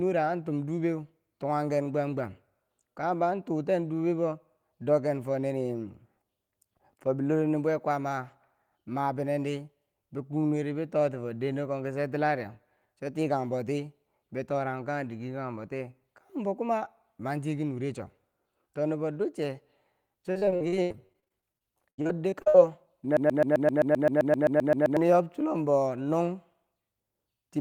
nureu antum dubeu tunghanken gwam gwam Kanghenbo an tuten dubebo dokken fo nine fobi loronin bwei kwama mabinendi be kun, nuweri be to tifo den do komki satellite cho tikangboti be toran Kanghem dike Kanghenboti Kanghenbo kuma manche kinureche to nubo duche cho- cho miki yoddi kabo na kwini yob chilombo nung chi